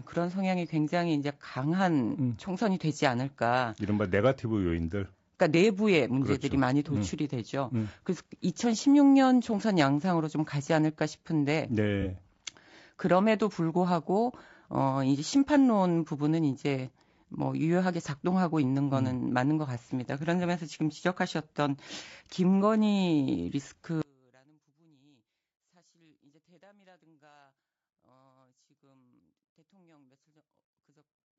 그런 성향이 굉장히 이제 강한 음. 총선이 되지 않을까. 이른바 네가티브 요인들. 그러니까 내부의 문제들이 그렇죠. 많이 음. 돌출이 되죠. 음. 그래서 2016년 총선 양상으로 좀 가지 않을까 싶은데 네. 그럼에도 불구하고 어 이제 심판론 부분은 이제 뭐 유효하게 작동하고 있는 거는 음. 맞는 것 같습니다. 그런 점에서 지금 지적하셨던 김건희 리스크라는 부분이 사실 이제 대담이라든가 어 지금 대통령 며칠 전 어, 그저